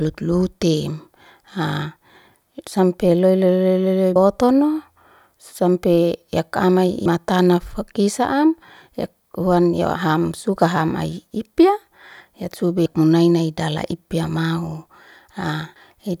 lot lutem sampe loy loy loy loy loy bototno, sampe yaka amai imatana fukisa'am yak huan ya ham suka ham ai ipya itsubyak munaini dala